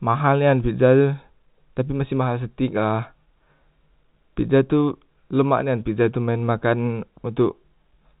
mahal nian pizza tu, tapi masih mahal setik lah pizza tu lemak nian pizza tu men makan untok